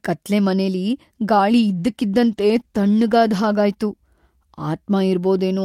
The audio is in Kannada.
ಕತ್ಲೆ ಮನೆಲಿ ಗಾಳಿ ಇದ್ದಕ್ಕಿದ್ದಂತೆ ತಣ್ಣಗಾದ್ ಹಾಗಾಯ್ತು, ಆತ್ಮ ಇರಬೋದೇನೋ